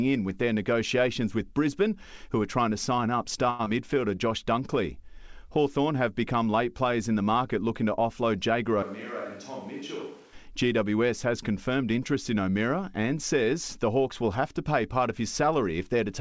in with their negotiations with Brisbane, who are trying to sign up star midfielder Josh Dunkley. Hawthorn have become late players in the market looking to offload Jaeger O'Meara and Tom Mitchell. GWS has confirmed interest in O'Meara and says the Hawks will have to pay part of his salary if they're to